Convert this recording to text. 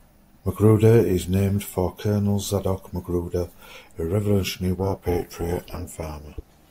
Magruder is named for Colonel Zadok Magruder, a Revolutionary War patriot and farmer.